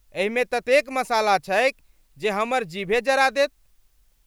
एहिमे ततेक मसाला छैक जे हमर जीभे जरा देत ।